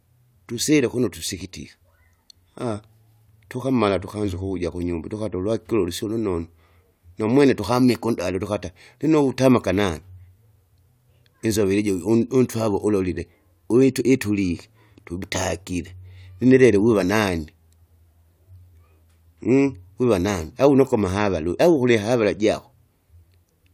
tusila kuno tusikitika tukama tukanza ukuvuja kunyumba tukati ulwakilulosi ulunonu. Numwene tukamike undale tukata lino utamaka nange, inzovere ijo u- untwavo ulolile, uviyu itulike, tubtagile, lini lelo wiva nani, wiva nani au nukama havalu au kulihavala jako,